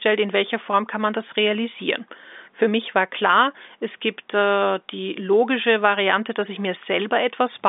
gestellt, in welcher Form kann man das realisieren? Für mich war klar, es gibt äh, die logische Variante, dass ich mir selber etwas